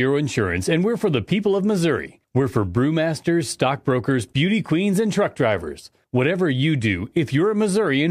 Bureau Insurance, and we're for the people of Missouri. We're for brewmasters, stockbrokers, beauty queens, and truck drivers. Whatever you do, if you're a Missourian,